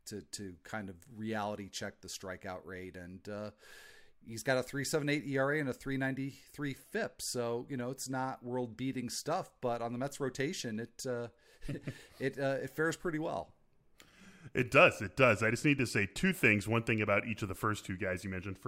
to, to kind of reality check the strikeout rate. And uh, he's got a 378 ERA and a 393 FIP. So, you know, it's not world beating stuff, but on the Mets rotation, it, uh, it, uh, it fares pretty well. It does. It does. I just need to say two things. One thing about each of the first two guys you mentioned.